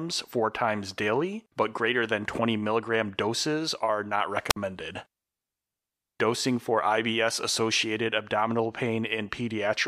four times daily, but greater than 20 milligram doses are not recommended. Dosing for IBS associated abdominal pain in pediatrics